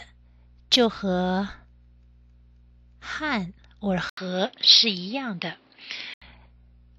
就和“汉”。者和是一样的，